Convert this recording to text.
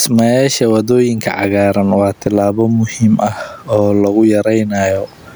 Dhismeyaasha waddooyinka cagaaran waa tallaabo muhiim ah oo lagu yareynayo